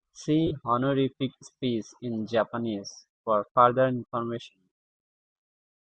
See Honorific speech in Japanese, for further information.